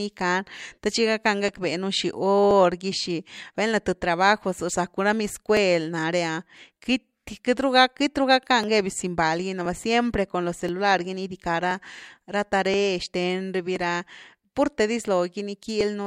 gickan te chi gackan gackbee nú xi hor gy xi vel na th trabajo za rzacku ra miny zcuel náre’a nqueity, queity ru gackan gebiuzin vál gy na va, siempre cun locelular gy ni gidica ra- r ataree xthen ravira, purte dis lo’gy ni quil’nu